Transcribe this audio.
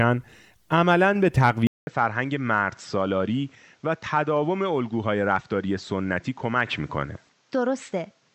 باشند عملا به تقویت فرهنگ مرد سالاری و تداوم الگوهای رفتاری سنتی کمک میکنه درسته